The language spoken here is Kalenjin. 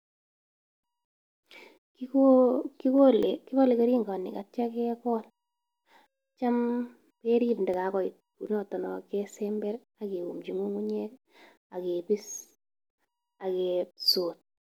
Kigo kigole, kigole keringonik, atio kegol. Atiam, kerib ndagagoit kunotok no, kesember ageumchi ng'ung'unyek agebis, agesul.